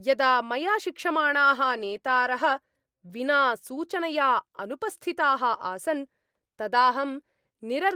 यदा मया शिक्षमाणाः नेतारः विना सूचनया अनुपस्थिताः आसन्, तदाहं